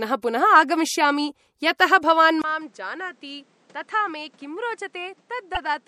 पुनः पुनः आगमिष्यामि, यतः भवान् माम् जानाति, तथा मे किं रोचते तत् ददाति।